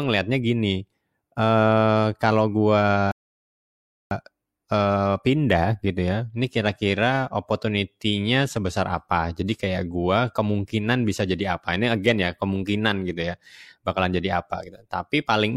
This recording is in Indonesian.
ngelihatnya gini uh, kalau gue uh, pindah gitu ya ini kira-kira opportunity-nya sebesar apa jadi kayak gue kemungkinan bisa jadi apa ini again ya kemungkinan gitu ya bakalan jadi apa gitu tapi paling